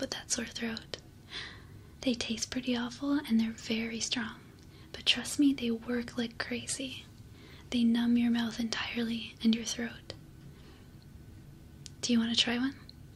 with that sore throat. They taste pretty awful and they're very strong, but trust me, they work like crazy. They numb your mouth entirely and your throat. Do you want to try one?